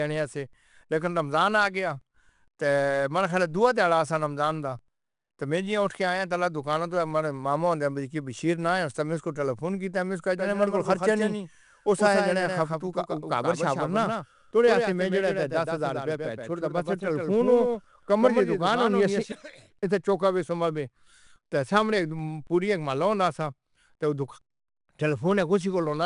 دینے تو۔ لیکن رمضان آ گیا تاں میں دُعا کر ریا سیا۔ رمضان دا تاں میں اُٹھ کے آیا تلاش دوکاناں تو ماماں دے بشیر نے اُس دا میں اُس نوں ٹیلیفون کیتا۔ میں نے کہا میرے خرچہ نہیں۔ اُس وقت تُوں خبر چھاپڑ نہ تھوڑے آندے میں جو دس ہزار روپے چھوڑدا بس ٹیلیفون کمرے دوکان وچ اِتنے چوکے اتے سوموار کو تاں سامنے پوری اک معلوم نہ سیا۔ تاں ٹیلیفون کسے نوں لینا